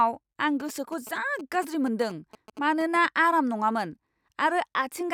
आं गोसोखौ जा गाज्रि मोन्दों मानोना आराम नङामोन आरो आथिं